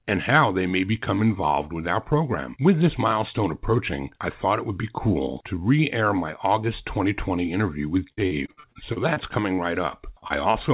and how they may become involved with our program. With this milestone approaching, I thought it would be cool to re air my August 2020 interview with Dave, so that's coming right up. I also